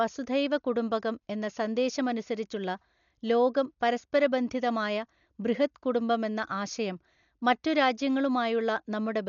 വസുധൈവകുടുംബകം എന്ന സന്ദേശമനുസരിച്ചുള്ള, ലോകം പരസ്പര ബന്ധിതമായ ബൃഹദ് കുടുംബമെന്ന ആശയം മറ്റു രാജ്യങ്ങളുമായുള്ള നമ്മുടെ